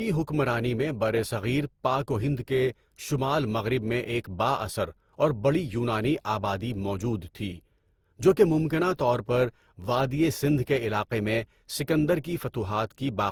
کی حکمرانی میں برصغیر پاک و ہند کے شمال مغرب میں ایک بااثر اور بڑی یونانی آبادی موجود تھی، جو کہ ممکنہ طور پر وادی سندھ کے علاقے میں سکندر کی فتوحات کی